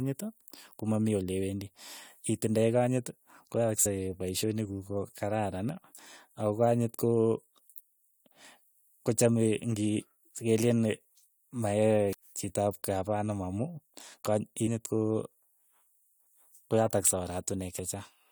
konyit, komamii ole iwendii, itindoi konyit, koyaakse paishinik kuuk ko kararan, ako konyit ko, kochame ng'i sekeleen maya chit ap kap anom amu kot konyit ko- koyatakse oratinwek che chang.